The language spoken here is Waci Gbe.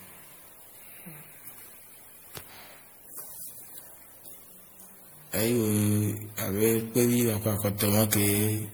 Eyiwo abe kpevi gbaku akɔtɔ ma, keye